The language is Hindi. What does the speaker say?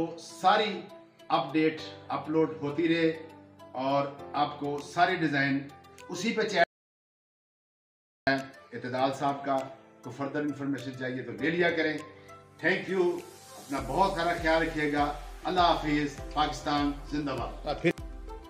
सारी अपडेट अपलोड होती रहे और आपको सारे डिज़ाइन उसी पे चैट इतदाल साहब का को फर्दर इंफॉर्मेशन चाहिए तो ले लिया करें थैंक यू अपना बहुत सारा ख्याल रखिएगा अल्लाह हाफिज़ पाकिस्तान जिंदाबाद